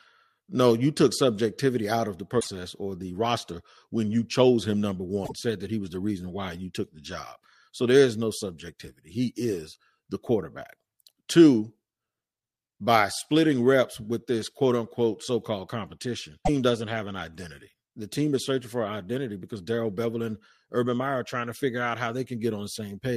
No, you took subjectivity out of the process or the roster when you chose him number one said that he was the reason why you took the job. So there is no subjectivity. He is the quarterback. Two, by splitting reps with this quote unquote so called competition, team doesn't have an identity. The team is searching for identity because Darrell Bevell, and Urban Meyer are trying to figure out how they can get on the same